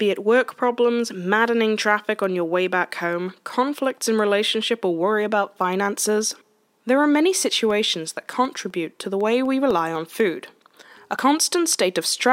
Be it work problems, maddening traffic on your way back home, conflicts in relationship or worry about finances. There are many situations that contribute to the way we rely on food. A constant state of stress